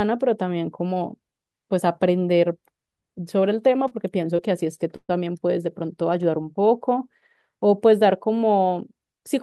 pero también como pues aprender sobre el tema porque pienso que así es que tú también puedes de pronto ayudar un poco o pues dar como, sí,